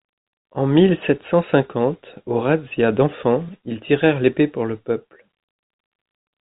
En mille sept cent cinquante, aux razzias d'enfants, ils tirèrent l'épée pour le peuple.